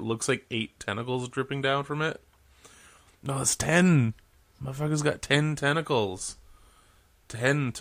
looks like eight tentacles dripping down from it. No, it's ten. Motherfucker's got ten tentacles. Tentacles.